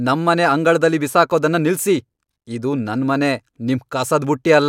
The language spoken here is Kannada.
ನಮ್ಮನೆ ಅಂಗಳದಲ್ಲಿ ಬಿಸಾಕೋದನ್ನ ನಿಲ್ಸಿ. ಇದು ನನ್ ಮನೆ, ನಿಮ್ ಕಸದ್ ಬುಟ್ಟಿ ಅಲ್ಲ!